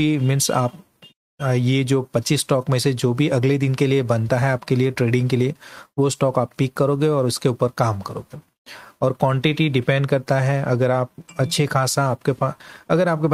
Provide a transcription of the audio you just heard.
भी मीन्स आप ये जो 25 स्टॉक में से जो भी अगले दिन के लिए बनता है आपके लिए ट्रेडिंग के लिए वो स्टॉक आप पिक करोगे और उसके ऊपर काम करोगे और क्वांटिटी डिपेंड करता है अगर आप अच्छे खासा आपके पास अगर आपके